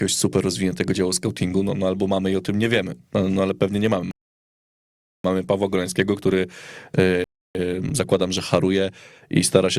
jakiegoś super rozwiniętego działu scoutingu, no, no albo mamy i o tym nie wiemy, no, no ale pewnie nie mamy. Mamy Pawła Golańskiego, który yy, zakładam, że haruje i stara się